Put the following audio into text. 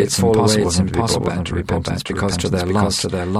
fall away, it's impossible for them to be brought back to repentance because to their